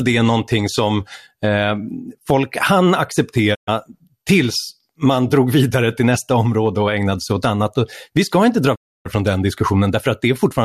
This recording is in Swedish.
det någonting som eh, folk hann acceptera tills man drog vidare till nästa område och ägnade sig åt annat. Och vi ska inte dra från den diskussionen därför att det är fortfarande